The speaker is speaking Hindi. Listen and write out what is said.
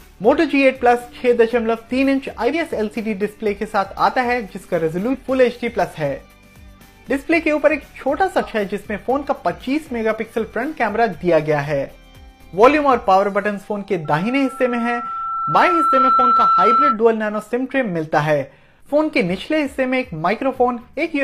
मोटो G8 दशमलव तीन इंच आईपीएस एलसीडी डिस्प्ले के साथ आता है जिसका रेजोल्यूशन फुल एच प्लस है डिस्प्ले के ऊपर एक छोटा सा है जिसमें फोन का 25 मेगापिक्सल फ्रंट कैमरा दिया गया है वॉल्यूम और पावर बटन फोन के दाहिने हिस्से में है बाएं हिस्से में फोन का hybrid dual nano SIM tray मिलता है फोन के निचले हिस्से में एक माइक्रोफोन एक